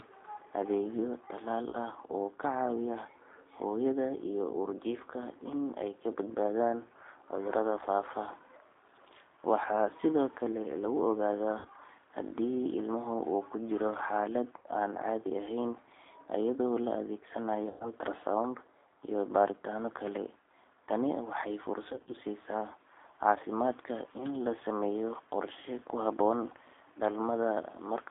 adeegyo tallaal ah oo ka caawiya hooyada iyo uurjiifka in ay ka badbaadaan cudurada faafa. Waxaa sidoo kale lagu ogaadaa haddii ilmaha uu ku jiro xaalad aan caadi ahayn iyadoo la adeegsanayo ultrasound iyo baaritaano kale. Tani waxay fursad u siisaa caafimaadka in la sameeyo qorshe ku habboon dhalmada. Marka